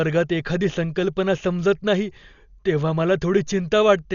वर्गात एखादी संकल्पना समजत नाही तेव्हा मला थोडी चिंता वाटते.